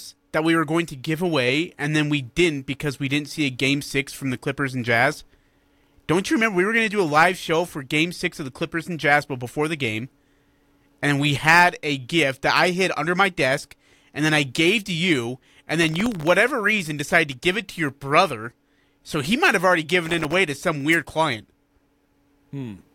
that we were going to give away and then we didn't because we didn't see a game six from the Clippers and Jazz? Don't you remember we were going to do a live show for game six of the Clippers and Jazz, but before the game? And we had a gift that I hid under my desk and then I gave to you. And then you, whatever reason, decided to give it to your brother. So he might have already given it away to some weird client. Hmm.